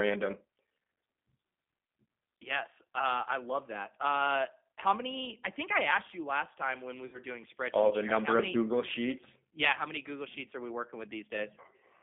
random. Yes, uh, I love that. Uh, how many? I think I asked you last time when we doing spreadsheets. Oh, the number of Google Sheets. Yeah, how many Google Sheets are we working with these days?